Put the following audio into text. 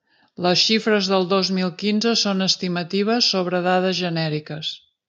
Les xifres del dos mil quinze són estimatives sobre dades genèriques.